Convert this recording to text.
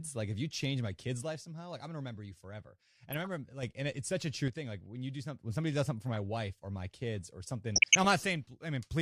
like if you change my kids' life somehow, like I'm gonna remember you forever. And I remember like, and it's such a true thing. Like when you do something, when somebody does something for my wife or my kids or something. Now I'm not saying, I mean, please